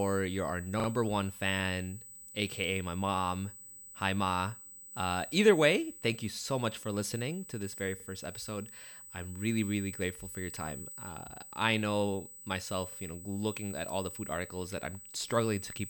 you're our number one fan, aka my mom, hi, Ma, uh, either way, thank you so much for listening to this very first episode. I'm really, really grateful for your time. Uh, I know myself, you know, looking at all the food articles that I'm struggling to keep